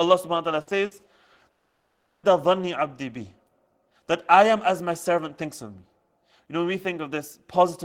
Allah subhanahu wa ta'ala says, inda dhanni abdi bi, that I am as my servant thinks of me. You know, we think of this positive